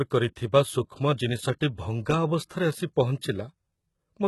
କରିଥିବା ସୂକ୍ଷ୍ମ ଜିନିଷଟି ଭଙ୍ଗା ଅବସ୍ଥାରେ ଆସି ପହଞ୍ଚିଲା,